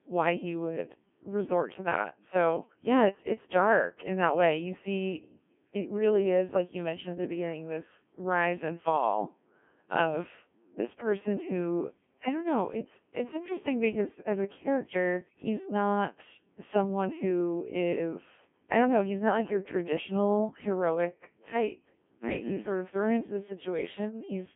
why he would resort to that. So, yeah, it's it's dark in that way. You see it really is like you mentioned at the beginning this rise and fall of this person who I don't know, it's it's interesting because as a character, he's not someone who is I don't know, he's not like your traditional heroic type, right? Mm-hmm. He's sort of thrown into the situation. He's